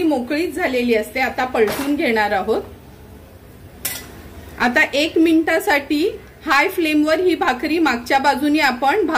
मोकळीच झालेली असते आता पलटून घेणार आहोत आता एक मिनिटासाठी हाय फ्लेमवर ही भाकरी मागच्या बाजूनी आपण